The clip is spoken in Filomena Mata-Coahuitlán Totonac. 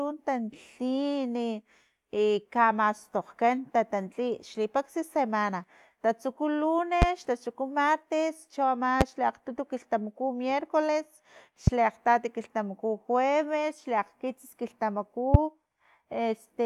tun tantlin i- i kamastokgkan tatantli xlipaxa semana tatsuku lunes, tatsuku martes, cho ama xli akgtutu kilhtamaku miercoles, xle akgtati kilhtamaku jueves, xli akgkitsis kilhtamaku